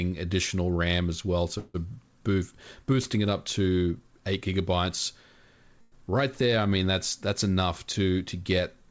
additional RAM as well, so boof, boosting it up to eight gigabytes. Right there, I mean that's that's enough to to get